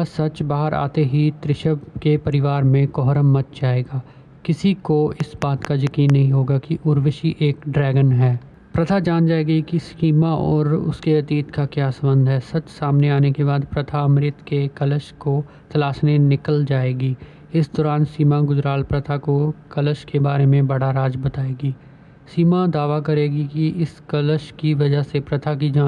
सच बाहर आते ही त्रिशभ के परिवार में कोहरम मच जाएगा किसी को इस बात का यकीन नहीं होगा कि उर्वशी एक ड्रैगन है प्रथा जान जाएगी कि स्कीमा और उसके अतीत का क्या संबंध है सच सामने आने के बाद प्रथा अमृत के कलश को तलाशने निकल जाएगी इस दौरान सीमा गुजराल प्रथा को कलश के बारे में बड़ा राज बताएगी सीमा दावा करेगी कि इस कलश की वजह से प्रथा की